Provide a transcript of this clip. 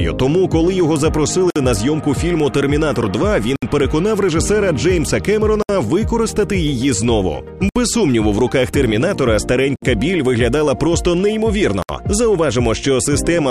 тому. Тому, коли його запросили на зйомку фільму Термінатор 2, він переконав режисера Джеймса Кемерона використати її знову. Без сумніву, в руках термінатора старенька біль виглядала просто неймовірно. Зауважимо, що система